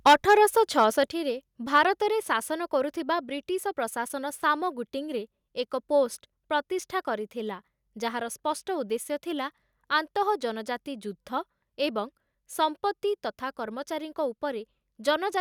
ଅଠରଶ ଛଅଷଠୀରେ, ଭାରତରେ ଶାସନ କରୁଥିବା ବ୍ରିଟିଶ ପ୍ରଶାସନ ସାମଗୁଟିଙ୍ଗ୍‌ରେ ଏକ ପୋଷ୍ଟ ପ୍ରତିଷ୍ଠା କରିଥିଲା, ଯାହାର ସ୍ପଷ୍ଟ ଉଦ୍ଦେଶ୍ୟ ଥିଲା ଆନ୍ତଃଜନଜାତି ଯୁଦ୍ଧ ଏବଂ ସମ୍ପତ୍ତି ତଥା କର୍ମଚାରୀଙ୍କ ଉପରେ